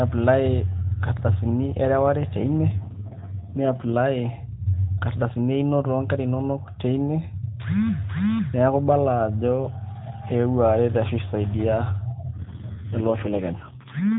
niapply inkardasini ereware teine niapply inkardasini einoto oonkera inonok teine, neeku ibala ajo eewuo aret ashu aisaidia ele osho le Kenya.